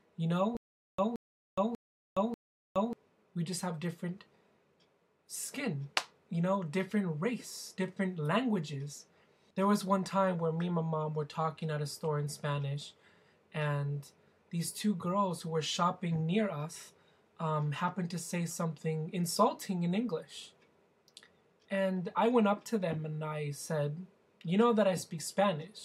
You know, like We just have different skin, you know, different race, different languages. There was one time where me and my mom were talking at a store in Spanish, and these two girls who were shopping near us um, happened to say something insulting in English. And I went up to them and I said, You know that I speak Spanish